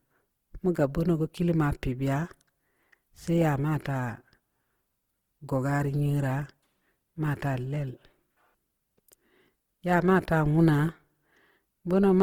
muga bunugue kii lii ma pəbəya sa'ay ya mata go gari nyera mata ləl ya mata wuna buuna